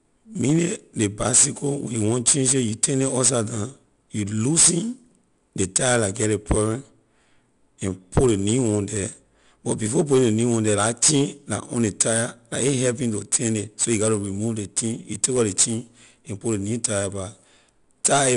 Mainly ley bicicle when you want change it you turn it upside down you loosen ley tyre la get ley problem and put ley new one the but before putting ley new one the la chain la on it ley tyre la a helping to turn it so you gatto remove ley chain you takor ley chain and put ley new tyre back tie a